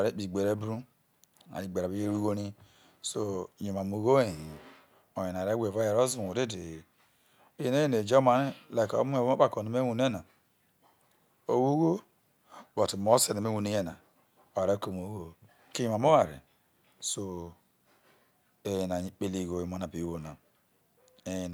a bi kpoho igbere-bru ano̱ igbere a bi jo wo ughu rai so yo̱ omamo̱ ugho ye he o̱yena re wha evaw ere zio uwou na dede he ere ejo̱ omaria like o̱mo̱ kpako no̱ me wubre na o wo ugho butme o̱se̱ no̱ me̱ wuhre rie na o̱re̱ke̱ ome̱ ugho ho ko̱ omamo̱ oware so eyena yo̱ ikpebre ighoyo̱ emo̱ na abi wona eyena